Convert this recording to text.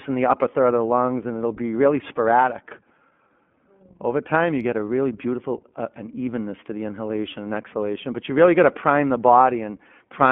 in the upper third of the lungs, and it'll be really sporadic. Over time, you get a really beautiful uh, an evenness to the inhalation and exhalation, but you really got to prime the body and prime